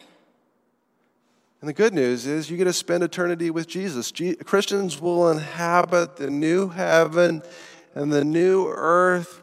And the good news is you get to spend eternity with Jesus. Je- Christians will inhabit the new heaven and the new earth